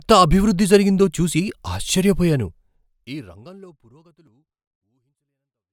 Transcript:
ఎంత అభివృద్ధి జరిగిందో చూసి ఆశ్చర్యపోయాను. ఈ రంగంలో పురోగతులు ఊహించలేనంత